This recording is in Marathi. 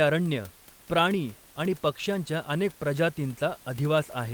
अभयारण्य प्राणी आणि पक्ष्यांच्या अनेक प्रजातींचा अधिवास आहे.